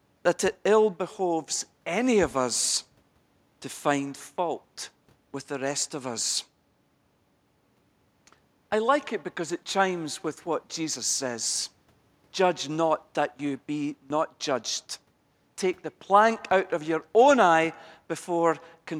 that it ill behoves any of us to find fault with the rest of us. I like it because it chimes with what Jesus says. Judge not that you be not judged. Take the plank out of your own eye before